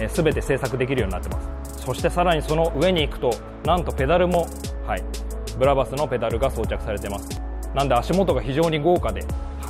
えー、全て制作できるようになってますそしてさらにその上に行くとなんとペダルも、はい、ブラバスのペダルが装着されてますなんで足元が非常に豪華で、は